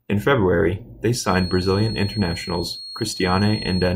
In February, they signed Brazilian internationals Cristiane and